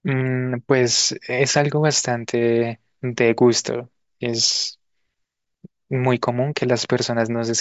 Mm, pues es algo bastante de gusto. Es muy común que las personas no se